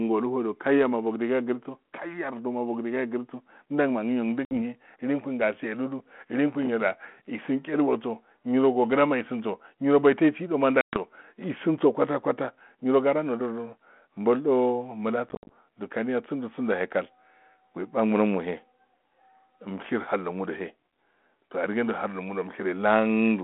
kin olu hododu kayya ma bougiriso kayyardona ma bougiriso ndau manginyo undigine liyenkun gasi wudu liyenkin yoda isin shenwoso yiro ogidanwa isin so giro boiy tehe si do ma ndaliso isinso kwata kwata giro garan dodordo boldu mblago kaniya sando-sando yahekal wba ngwunohe msher hal logimo he adigendo hallo gimodwensher landu